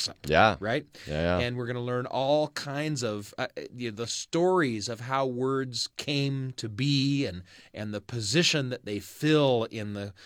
Yeah. Right. Yeah. yeah. And we're going to learn all kinds of uh, you know, the stories of how words came to be and and the position that they fill in the